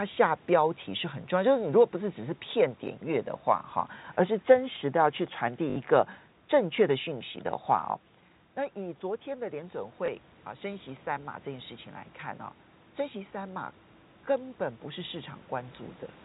下标题是很重要。就是你如果不是只是骗点阅的话，哈，而是真实的要去传递一个正确的讯息的话，哦，那以昨天的联准会，好升息三码这件事情来看，哦，升息三码根本不是市场关注的。